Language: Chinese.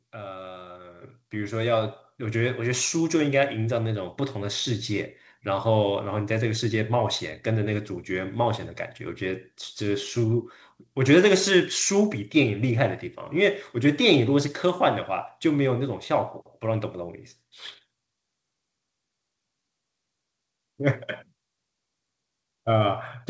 呃，比如说要，我觉得我觉得书就应该营造那种不同的世界，然后然后你在这个世界冒险，跟着那个主角冒险的感觉。我觉得这个书，我觉得这个是书比电影厉害的地方，因为我觉得电影如果是科幻的话，就没有那种效果。不知道你懂不懂我的意思？呃，